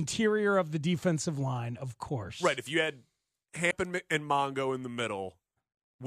interior of the defensive line, of course. Right. If you had Hamp and, and Mongo in the middle